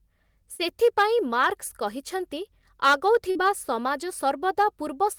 ସେଥିପାଇଁ ମାର୍କସ କହିଛନ୍ତି ଆଗଉଥିବା ସମାଜ ସର୍ବଦା ପୂର୍ବ